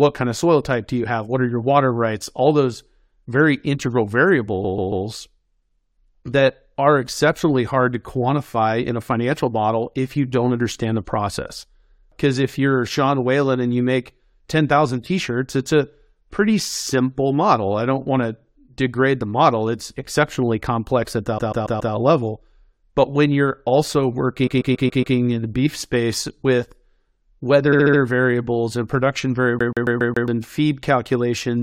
what kind of soil type do you have what are your water rights all those very integral variables that are exceptionally hard to quantify in a financial model if you don't understand the process because if you're Sean Whalen and you make 10,000 t-shirts it's a pretty simple model i don't want to degrade the model it's exceptionally complex at that level but when you're also working in the beef space with weather variables and production variables and feed calculations